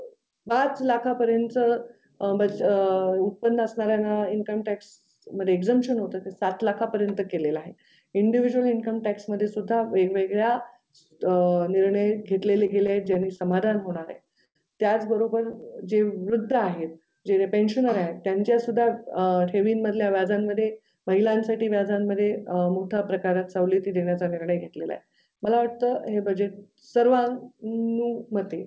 पाच लाखापर्यंत उत्पन्न असणाऱ्यांना इन्कम टॅक्स मध्ये एक्झम्पन होतं ते सात लाखापर्यंत केलेलं आहे इंडिव्हिज्युअल इन्कम टॅक्समध्ये सुद्धा वेगवेगळ्या निर्णय घेतलेले गेले आहेत ज्यांनी समाधान होणार आहे त्याचबरोबर जे वृद्ध आहेत जे पेन्शनर आहेत त्यांच्या सुद्धा ठेवींमधल्या व्याजांमध्ये महिलांसाठी व्याजांमध्ये मोठ्या प्रकारात सवलती देण्याचा निर्णय घेतलेला आहे मला वाटतं हे बजेट सर्वांनुमते